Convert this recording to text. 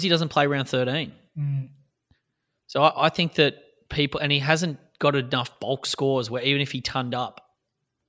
he doesn't play round thirteen. Mm. So I, I think that people, and he hasn't got enough bulk scores where even if he turned up,